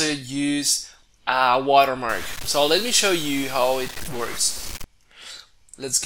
use a watermark. So let me show you how it works. Let's